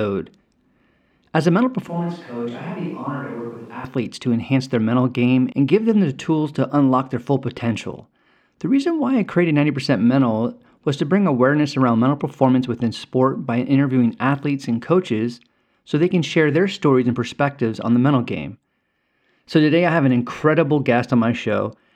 As a mental performance coach, I have the honor to work with athletes to enhance their mental game and give them the tools to unlock their full potential. The reason why I created 90% Mental was to bring awareness around mental performance within sport by interviewing athletes and coaches so they can share their stories and perspectives on the mental game. So today I have an incredible guest on my show